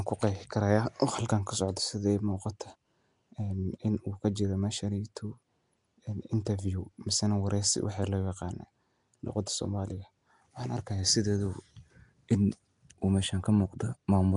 ku qeexi karaa sida ii muuqato in uu kajiro meeshan wareysi waxaan arkaa in meesha aay ka muuqato gabar oo mamula